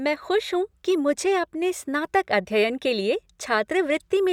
मैं खुश हूँ कि मुझे अपने स्नातक अध्ययन के लिए छात्रवृत्ति